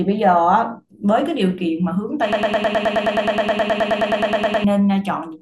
bây giờ á, với cái điều kiện mà hướng Tây nên à, chọn những